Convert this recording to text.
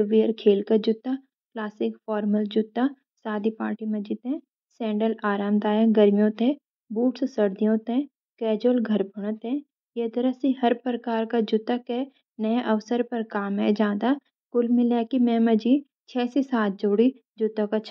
फुटवियर खेल का जूता, क्लासिक फॉर्मल जूता शादी पार्टी माजी ते, सैंडल आराम दयाक गर्मियां ते, बूट्स सरदियो ते, केजुअल घर फैन ते। ये तरह सी हर प्रकार का जूता के ना के अवसर पर काम एजादा।